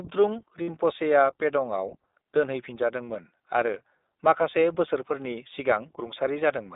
शबद्रुंग रिम्प'छेया पेडं'आव दोनहैफिनजादोंमोन आरो माखासे बोसोरफोरनि सिगां रुंसारि जादोंमोन।